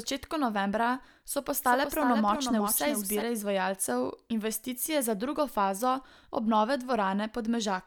začetku novembra so postale pravnomočne vse izbire izvajalcev investicije za drugo fazo obnove dvorane Podmežakla.